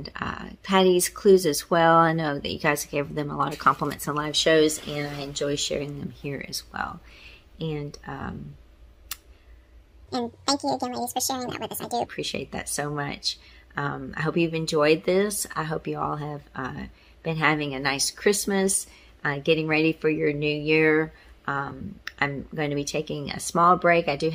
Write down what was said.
uh, Patti's clues as well. I know that you guys gave them a lot of compliments on live shows, and I enjoy sharing them here as well. And um, and thank you again, ladies, for sharing that with us. I do appreciate that so much. Um, I hope you've enjoyed this. I hope you all have uh, been having a nice Christmas, uh, getting ready for your new year. Um, I'm going to be taking a small break. I do